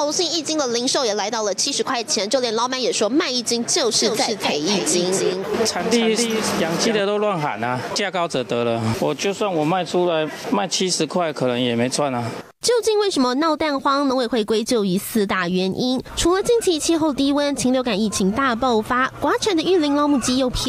红心一斤的零售也来到了七十块钱，就连老板也说卖一斤就是在赔一斤。产地养。记得都乱喊啊，价高者得了。我就算我卖出来卖七十块，可能也没赚啊。究竟为什么闹蛋荒？农委会归咎于四大原因：除了近期气候低温、禽流感疫情大爆发、寡产的育龄老母鸡又偏